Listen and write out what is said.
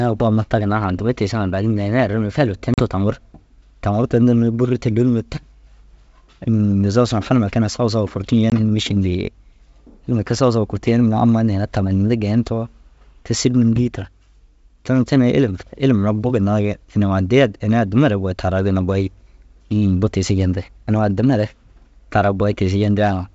au bu amma ta ginna ru haantimme tiisiŋa ru baadin neere erim ni feluu tentu taŋur. Taŋuru tentu nimi ni bûrru te lonumi ni tak. Inii nizoo mîšil li inda kii soso kurtum yenim ni amma neere tabañintu geentoo te sîri num dîi tira. Ten te na ilim tira ilim mire buu ginna inuu addii ye ini addimare boyi taara ginna boyi inii bu tiisi jente. Inuu addima re taara boyi tiisu jentigaa ŋa